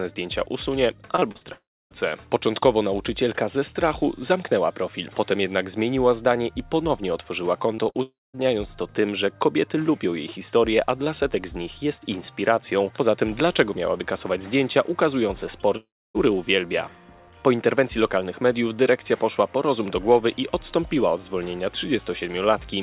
zdjęcia usunie, albo straci pracę. Początkowo nauczycielka ze strachu zamknęła profil, potem jednak zmieniła zdanie i ponownie otworzyła konto, uzasadniając to tym, że kobiety lubią jej historię, a dla setek z nich jest inspiracją. Poza tym, dlaczego miałaby kasować zdjęcia ukazujące sport, który uwielbia? Po interwencji lokalnych mediów dyrekcja poszła po rozum do głowy i odstąpiła od zwolnienia 37-latki.